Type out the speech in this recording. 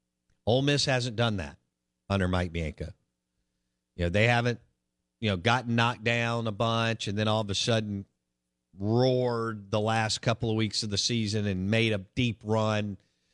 Ole Miss hasn't done that under Mike Bianco. You know, they haven't you know, got knocked down a bunch and then all of a sudden roared the last couple of weeks of the season and made a deep run